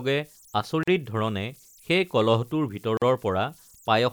লগে আচৰিতধৰণে সেই কলহটোৰ ভিতৰৰপৰা